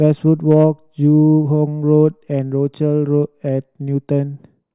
Westwood Walk Joo Hong Road and Rochelle at Newton